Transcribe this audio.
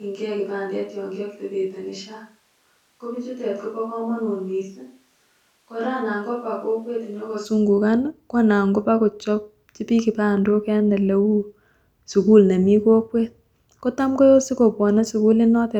kipandet yoon kioktiveteni SHA, kobichutet kobokomonut mising, kora anan kobwa kokwet inyokosung'ukan ko anan kobokochobchi biik kipandok eleuu sukul nemii kokwet, kotam ko sikobwone sukul inotet